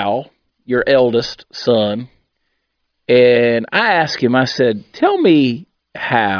Al, your eldest son, and I asked him, I said, Tell me how